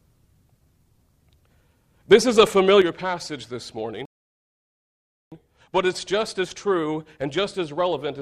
This is a familiar passage this morning, but it's just as true and just as relevant